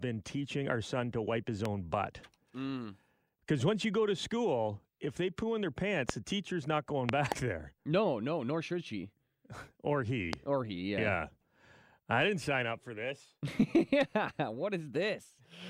been teaching our son to wipe his own butt. Because mm. once you go to school, if they poo in their pants, the teacher's not going back there. No, no, nor should she. or he. Or he, yeah. Yeah. I didn't sign up for this. yeah, what is this?